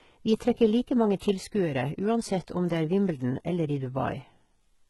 Vi trekker like mange tilskuere uansett om det er Wimbledon eller i Dubai.